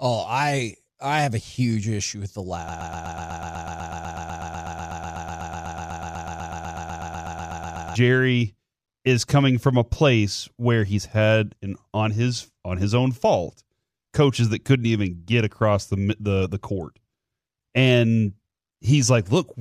Oh, I I have a huge issue with the last Jerry is coming from a place where he's had an on his on his own fault coaches that couldn't even get across the the the court, and he's like, look,